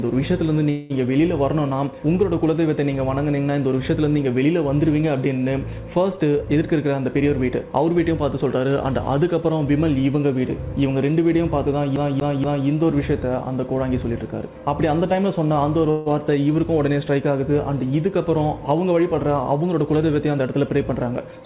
இந்த ஒரு விஷயத்துலேருந்து நீங்கள் வெளியில் வெளியில் வரணும்னா உங்களோட குலதெய்வத்தை நீங்கள் வணங்கினீங்கன்னா இந்த ஒரு விஷயத்துலேருந்து நீங்கள் வெளியில் வந்துடுவீங்க அப்படின்னு ஃபர்ஸ்ட்டு எதிர்க்க இருக்கிற அந்த பெரியவர் வீட்டு அவர் வீட்டையும் பார்த்து சொல்கிறாரு அண்ட் அதுக்கப்புறம் விமல் இவங்க வீடு இவங்க ரெண்டு வீடையும் பார்த்து தான் இந்த ஒரு விஷயத்த அந்த கோடாங்கி சொல்லிட்டு இருக்காரு அப்படி அந்த டைமில் சொன்ன அந்த ஒரு வார்த்தை இவருக்கும் உடனே ஸ்ட்ரைக் ஆகுது அண்ட் இதுக்கப்புறம் அவங்க வழிபடுற அவங்களோட குலதெய்வத்தையும் அந்த இடத்துல ப்ரே பண்ணுறாங்க